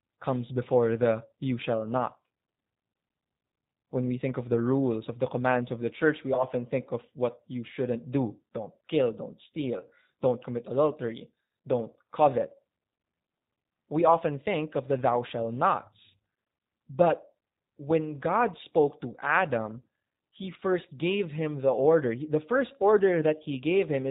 comes before the you shall not. When we think of the rules, of the commands of the church, we often think of what you shouldn't do. Don't kill, don't steal, don't commit adultery, don't covet. We often think of the thou shall nots. But when God spoke to Adam, he first gave him the order. The first order that he gave him